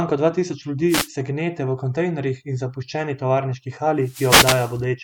kot dva tisoč ljudi se gnete v kontejnerjih in zapuščeni tovarniški hali, ki jo obdaja bodeča